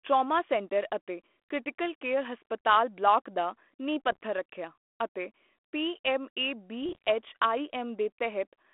trauma centre ਅਤੇ critical care ਹਸਪਤਾਲ block ਦਾ ਨੀਂਹ ਪੱਥਰ ਰੱਖਿਆ ਅਤੇ ਪੀਐੱਮ ਏਬੀਐੱਚਆਈਐੱਮ ਦੇ ਤਹਿਤ